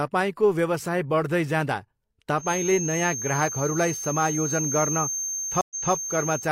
तपाईँको व्यवसाय बढ्दै जाँदा, तपाईँले नयाँ ग्राहकहरूलाई समायोजन गर्न थप कर्मचारीहरू